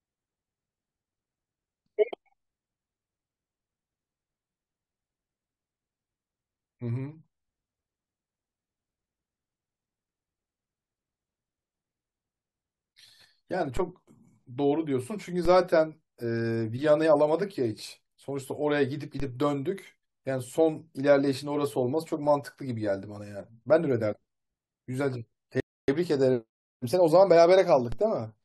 Hı hı. Yani çok doğru diyorsun. Çünkü zaten e, Viyana'yı alamadık ya hiç. Sonuçta oraya gidip gidip döndük. Yani son ilerleyişin orası olması çok mantıklı gibi geldi bana yani. Ben de öyle derdim. Güzelce. Tebrik ederim. Sen o zaman berabere kaldık değil mi?